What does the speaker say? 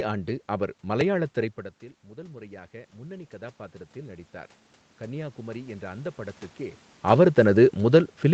ஆண்டு அவர் மலையாளத் திரைப்படத்தில் முதல் முறையாக முன்னணிக் கதாபாத்திரத்தில் நடித்தார், 'கன்னியாகுமரி' என்ற அந்தப் படத்துக்கே அவர் தனது முதல்